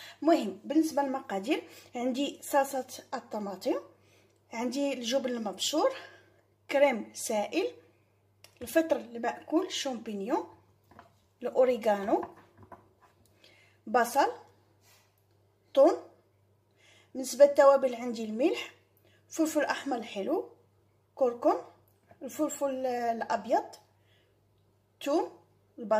المهم بالنسبه للمقادير عندي صلصه الطماطم عندي الجبن المبشور كريم سائل الفطر المأكول الشامبينيون الأوريغانو بصل طون بالنسبة للتوابل عندي الملح فلفل أحمر حلو كركم الفلفل الأبيض الثوم